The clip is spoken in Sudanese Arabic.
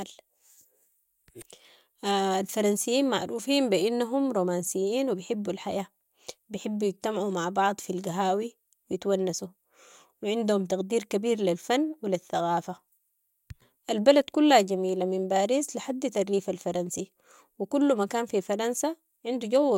الفرنسيين معروفين انهم رومانسيين وبحبوا الحياة بيحبوا يتجمعوا مع بعض في القهاوي ويتونسوا وعندهم تقدير كبير للفن وللثقافة ،البلد كلها جميلة من باريس لحدي الريف الفرنسي وكل مكان في فرنسا عنده جوه